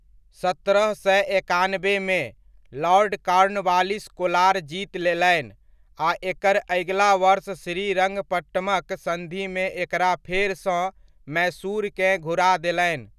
सत्रह सए एकानबेमे, लॉर्ड कॉर्नवलिस कोलार जीत लेलनि आ एकर अगिला वर्ष श्रीरङ्गपट्टमक सन्धिमे एकरा फेरसँ मैसूरकेँ घुरा देलनि।